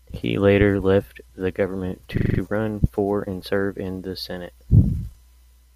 He later left the government to run for and serve in the Senate.